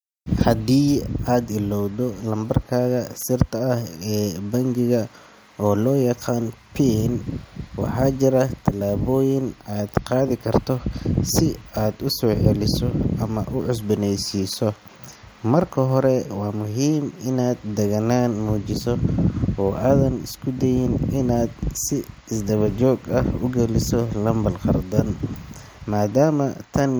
Haddii aad illoowdo lambarkaaga sirta ah ee bangiga, oo loo yaqaan PIN, waxaa jira tallaabooyin aad qaadi karto si aad u soo celiso ama u cusbooneysiiso. Marka hore, waa muhiim inaad deganaan muujiso oo aadan isku dayin inaad si isdaba joog ah u geliso lambar khaldan, maadaama tan